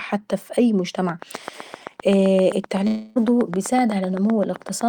في أي مجتمع. التعليم برضه بيساعد على النمو الاقتصادي.